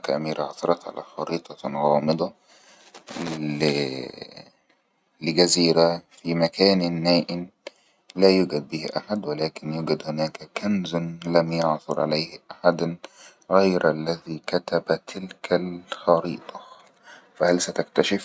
امير عصرت على خريطة غامضة لجزيرة في مكان النائم لا يوجد به احد ولكن يوجد هناك كنز لم يعصر عليه احد غير الذي كتب تلك الخريطة فهل ستكتشفها؟